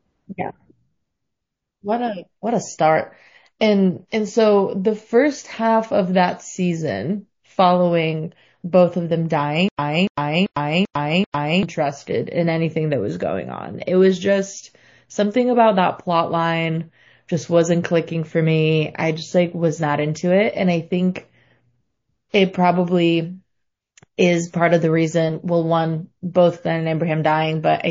Yeah. what a what a start. And and so the first half of that season following both of them dying, uninterested in anything that was going on. It was just something about that plot line just wasn't clicking for me. I just like was not into it. And I think it probably is part of the reason, well, one, both Glenn and Abraham dying, but I